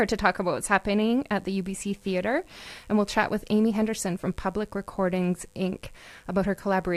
to talk about what's happening at the UBC Theatre, and we'll chat with Amy Henderson from Public Recordings Inc. about her collaboration